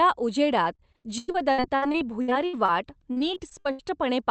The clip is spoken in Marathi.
त्या उजेडात जीवदन्ताने भुयारी वाट नीट स्पष्टपणे